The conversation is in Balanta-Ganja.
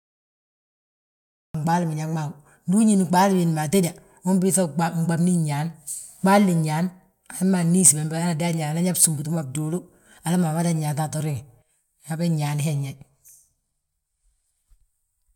ŋɓaalim biñaŋ ma. Ndu uñíni ɓaali wiindi ma atéda, unbiiŧa nɓabni nñaal, ɓaalini nñaal. Hamma aniis bembe anan yaa bsúmbuuti ma bduulu, hala ma amadan yaata ato riŋe, habe nñaal he nyaayi.